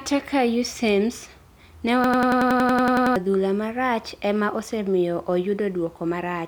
kata ka Aussems newachon adhula marach emaosemiyo oyudo dwoko marach,